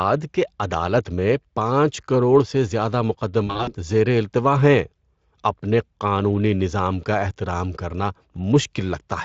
بعد کہ عدالت میں پانچ کروڑ سے زیادہ مقدمات زیر التوا ہیں، اپنے قانونی نظام کا احترام کرنا مشکل لگتا